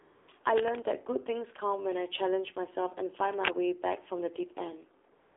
I learnt that good things come when I challenge myself and find my way back from the deep end